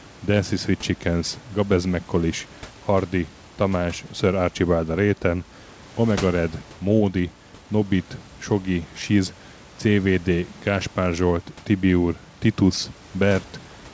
Dancy Sweet Chickens, Gabez Mekkolis, Hardi, Tamás, Sir Archibald a Réten, Omega Red, Módi, Nobit, Sogi, Siz, CVD, Gáspár Zsolt, Tibiur, Titus, Bert,